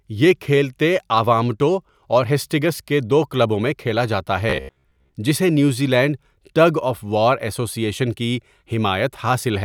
یہ کھیلتے آوامٹو اور ہسٹںگس کے دو کلبوں میں کھیلا جاتا ہے، جسے New Zealand tug of war association کی حمایت حاصل